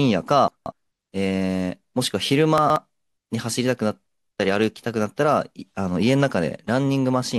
夜か、えー、もしくは昼間に走りたくなったり、歩きたくなったら、いあの、家の中で、ランニングマシ